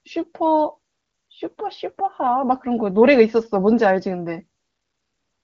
슈퍼, 슈퍼, 슈퍼하. 막 그런 거 노래가 있었어. 뭔지 알지, 근데.